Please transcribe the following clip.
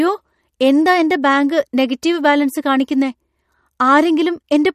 യ്യോ! എന്താ എന്‍റെ ബാങ്ക് നെഗറ്റീവ് ബാലൻസ് കാണിക്കുന്നെ? ആരെങ്കിലും എന്‍റെ